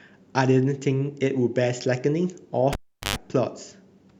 I didn't think it would bear slackening or plots